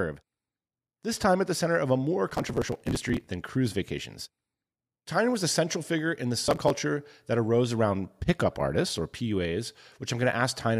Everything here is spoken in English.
this time at the center of a more controversial industry than cruise vacations. Tynan was a central figure in the subculture that arose around pickup artists, or PUAs, which I'm going to ask Tynan